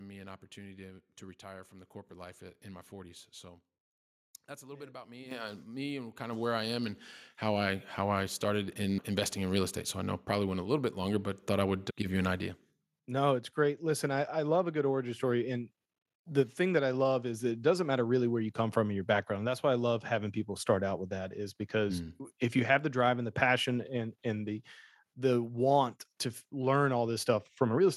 me an opportunity to, to retire from the corporate life in my 40s. So that's a little bit about me, uh, me and kind of where I am and how I how I started in investing in real estate. So I know probably went a little bit longer, but thought I would give you an idea. No, it's great. Listen, I, I love a good origin story. And the thing that I love is it doesn't matter really where you come from in your background. That's why I love having people start out with that is because mm. if you have the drive and the passion and and the the want to f- learn all this stuff from a real